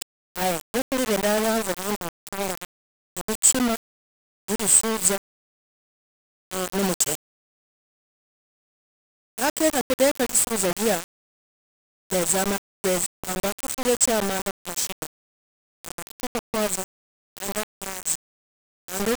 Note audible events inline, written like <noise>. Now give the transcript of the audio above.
Hayaah! Vikuliandayazaa, mkivaramunoo, nivuchima n <hesitation> risuzaa. n <hesitation> mtr. <hesitation> ndekenyakudekah, lisuzah, liyaa nombah. kifuriachaa! Ndezakumaigah. ndombah lijiko kwanzaa. mandakumazii. mandogiza